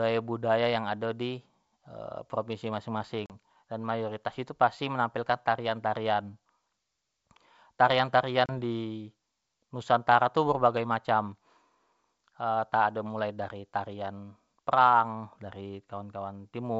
budaya-budaya yang ado di provinsi masing-masing, dan mayoritas tu pasti menampilkan tarian-tarian, tarian-tarian di nusantara tu berbagai macam, entah ado mulai dari tarian perang dari kawan-kawan timur,